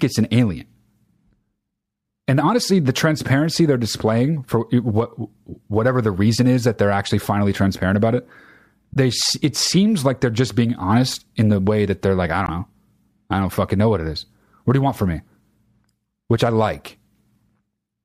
it's an alien. And honestly, the transparency they're displaying for what whatever the reason is that they're actually finally transparent about it, they it seems like they're just being honest in the way that they're like, I don't know, I don't fucking know what it is. What do you want from me? Which I like